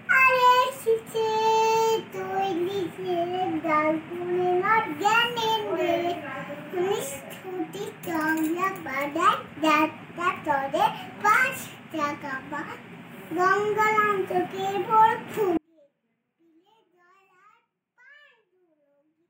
দর্পণের জ্ঞানেন্দ্রে তুমি স্তুতি চন্দ্রা বাদায় যাত্রা তরে পাঁচ টাকা পা গঙ্গালাঞ্চকের পর ফুগে